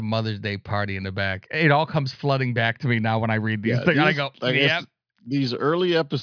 Mother's Day party in the back. It all comes flooding back to me now when I read these yeah, things. These, I go, I yep. These early episodes,